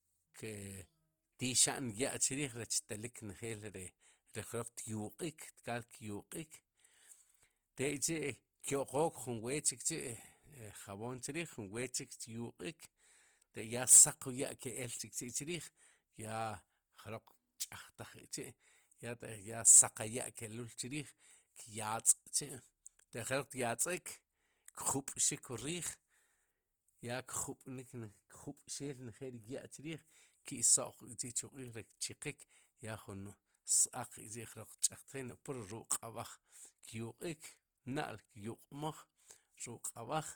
ke' tixa'n ya'chriij rech telik njeel ri jroq tyuq'ik tkaal kyuq'ik tekchi'kyo'qook jun weet chikchi' jabóon chriij junweet chik tyuq'iik te ya saq wu yá ke'el chikchi'chriij ya jroq tch'ajtaj kchi' ya ta ya saqa ya' kelul chriij kyatz'k'chi' taq jroq tyatz'ik kjupxik wu riij ya kjub'nik, kjub'xeel njeel ri ya'chriij, ki'soq'kçhi chuq'iij rech tchiqiik ya jun s-aaq k'chi'jroq tch'aajtjik pur ruk q'ab'aj kyuq'ik na'l kyuq'moj ruk'q'ab'aj